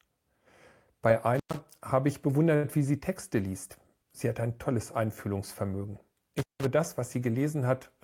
Bei einer habe ich bewundert, wie sie Texte liest. Sie hat ein tolles Einfühlungsvermögen. das, was sie gelesen hat,